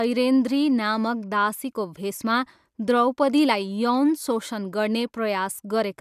सैरिन्ध्री नामक दासीको भेषमा द्रौपदीलाई यौन शोषण गर्ने प्रयास गरेका